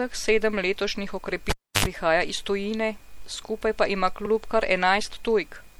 sedem letošnjih okrepitev prihaja iz tujine, skupaj pa ima klub kar enajst tujk.